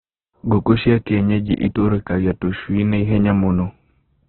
Ngũkũ cia kienyeji itũrĩkagia tũcui na ihenya mũno